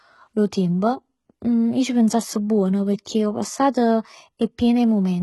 tiemp, ij ci pensass buon, pecchè 'o passato è chien 'e mument.